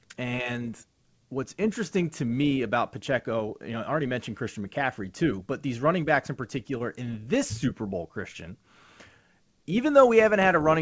And what's interesting to me about Pacheco, you know, I already mentioned Christian McCaffrey too, but these running backs in particular in this Super Bowl, Christian, even though we haven't had a running